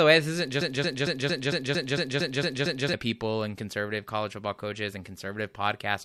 the way, this isn't just people and conservative college football coaches and conservative podcasters,